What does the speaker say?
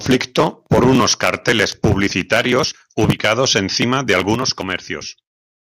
conflicto por unos carteles publicitarios ubicados encima de algunos comercios.